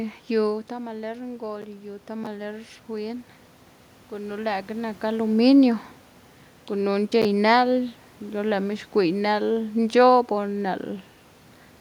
yu tamaler ngol y yu tamaler win, gunu lëꞌkga nak aluminio, gununa c̲h̲ey nëꞌl or lëꞌma xgwiꞌy nëꞌl nc̲h̲oꞌb o nëꞌl